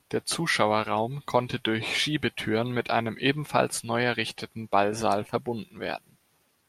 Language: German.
Der Zuschauerraum konnte durch Schiebetüren mit einem ebenfalls neu errichteten Ballsaal verbunden werden.